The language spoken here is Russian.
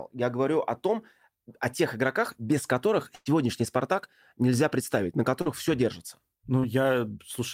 Я говорю о том, о тех игроках, без которых сегодняшний «Спартак» нельзя представить, на которых все держится. Ну, я, слушай,